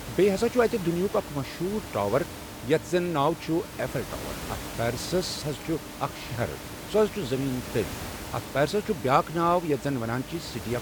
بیٚیہِ ہسا چھُ اتہِ دُنیاہک اکھ مٔشہوٗر ٹاور یتھ زن ناو چھُ ایٚفٮ۪ل ٹاور اتھ پیرسس حظ چھ اکھ شہر سۄ حظ چھِ زٔمیٖن تٔلۍ اتھ پیرسس چھُ بیاکھ ناو یتھ زن ونان چھِ سٹی